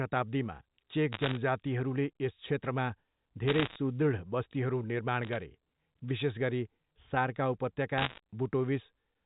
शताब्दीमा, चेक जनजातिहरूले यस क्षेत्रमा धेरै सुदृढ बस्तीहरू निर्माण गरे, विशेष गरी सार्का उपत्यका, बुटोविस